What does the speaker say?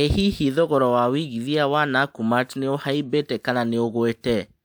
hihi thogora wa wĩigĩthĩa wa nakumatt nĩ ũhaĩmbite kana nĩ ũngũite